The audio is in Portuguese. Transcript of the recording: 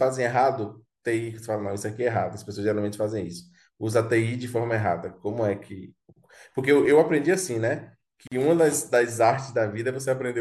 fazem errado? TI, que você fala, não, isso aqui é errado, as pessoas geralmente fazem isso. Usa TI de forma errada. Como é que. Porque eu, eu aprendi assim, né? Que uma das, das artes da vida é você aprender